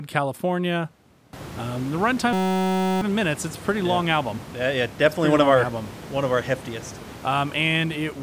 California. Um, the runtime minutes. It's a pretty yeah. long album. Yeah, yeah, definitely one of our album. one of our heftiest. Um, and it